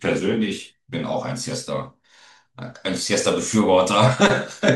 persönlich bin auch ein Siesta, ein Siesta-Befürworter.